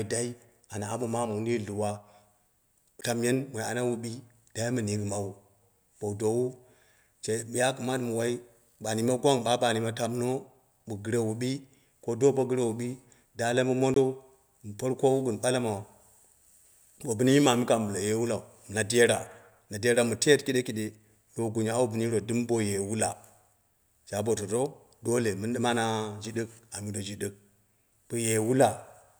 dai anaambo mammu wun yiltu uwa, tamiyen mori ana wuɓi, dai mɨn yingɨ mawu. bo dowa ɓa ya kamata an yinna tamno bo gɨre wuɓi ko dobo gɨre wubei da lambe mondo wu por kowog tin ɓala ma bin yi mam kafin wu ye wulauu. Na dera na dera mɨ teet kɨɗe kɨɗe miya awu bin yiro dɨm boye wula, sha bo doto dole mini ana jiɗɨk amu do yiro jiɗɨk boye wula